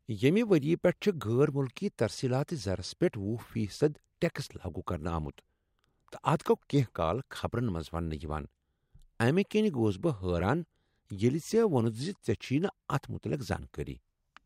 ییٚمہ ؤریہ پیٹھٕ چھ غیر ملکی ترسیلات زرس پیٹھ ۄہُ فی صد ٹیکس لاگو کرنہٕ آمت تہٕ اتھ گوٚو کینٛہہ کال خبرن منٛز ونٛنہٕ یوان، امہ کنۍ گوس بہٕ حٲران ییٚلہ ژےٚ ووٚنتھ ز ژےٚ چھے نہٕ اتھ متعلق زانکٲری۔